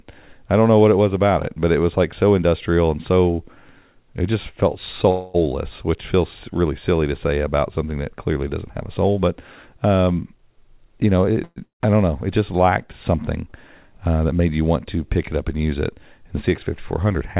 I don't know what it was about it, but it was like so industrial and so it just felt soulless, which feels really silly to say about something that clearly doesn't have a soul. But, um, you know, it, I don't know. It just lacked something uh, that made you want to pick it up and use it. And the CX5400 had